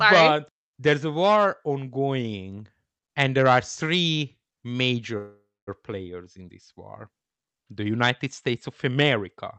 sorry. But there's a war ongoing, and there are three major players in this war the United States of America,